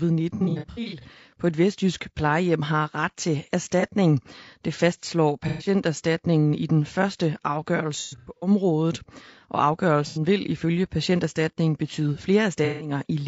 covid-19 i april på et vestjysk plejehjem, har ret til erstatning. Det fastslår patienterstatningen i den første afgørelse på området. Og afgørelsen vil ifølge patienterstatningen betyde flere erstatninger i